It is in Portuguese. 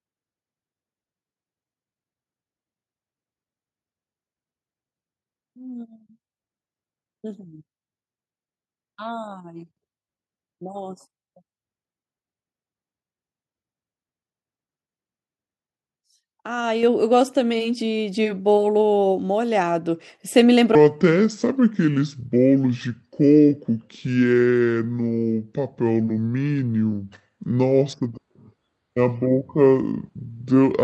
Uhum. Uhum. Ai, nossa. Ah, eu, eu gosto também de, de bolo molhado. Você me lembrou até, sabe aqueles bolos de coco que é no papel alumínio? Nossa, Minha boca deu